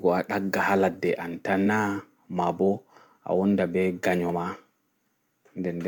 a ɗagga ha laɗɗe an tan naa maaɓo awonɗa ɓe ganyo ma nɗen